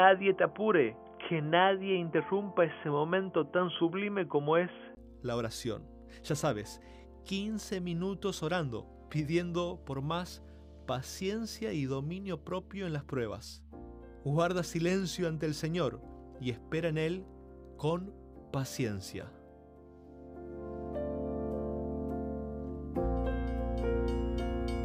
nadie te apure, que nadie interrumpa ese momento tan sublime como es la oración. Ya sabes, 15 minutos orando, pidiendo por más paciencia y dominio propio en las pruebas. Guarda silencio ante el Señor y espera en Él con paciencia.